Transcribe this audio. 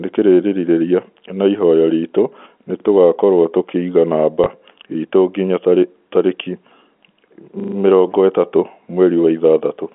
nĩkĩrirĩrĩria na ihoya ritũ nĩtũgakorwo tũkĩiga namba itũ nginya tarĩkĩ 30 mweri wa ithathatu.